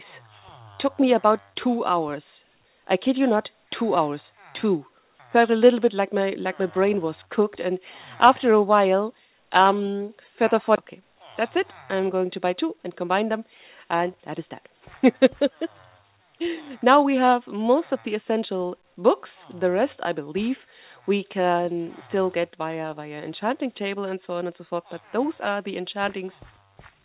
place took me about two hours. I kid you not, two hours. Two. Felt a little bit like my like my brain was cooked and after a while, um feather falling okay, that's it. I'm going to buy two and combine them. And that is that. now we have most of the essential books. The rest, I believe, we can still get via via enchanting table and so on and so forth. But those are the enchantings,